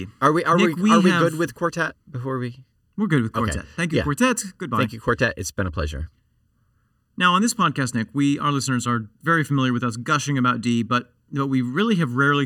Are we are Nick, we, are have... we good with quartet before we? We're good with quartet. Okay. Thank you, yeah. quartet. Goodbye. Thank you, quartet. It's been a pleasure. Now, on this podcast, Nick, we our listeners are very familiar with us gushing about Dee, but but we really have rarely